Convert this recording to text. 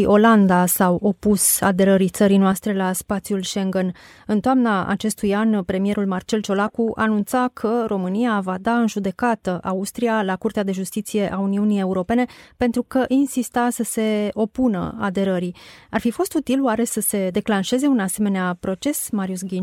Olanda s-au opus aderării țării noastre la spațiul Schengen. În toamna acestui an, premierul Marcel Ciolacu anunța că România va da în judecată Austria la Curtea de Justiție a Uniunii Europene pentru că insista să se opună aderării. Ar fi fost util oare să se declanșeze un asemenea proces, Marius